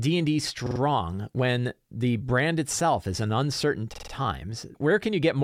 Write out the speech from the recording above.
D&D strong when the brand itself is in uncertain times. Where can you get